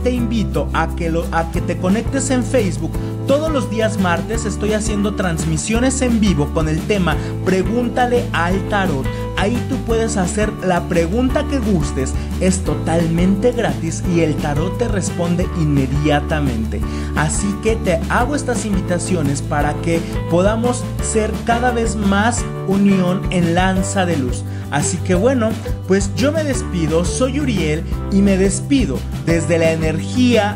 te invito a que a que te conectes en Facebook. Todos los días martes estoy haciendo transmisiones en vivo con el tema Pregúntale al tarot Ahí tú puedes hacer la pregunta que gustes, es totalmente gratis y el tarot te responde inmediatamente. Así que te hago estas invitaciones para que podamos ser cada vez más unión en lanza de luz. Así que bueno, pues yo me despido, soy Uriel y me despido desde la energía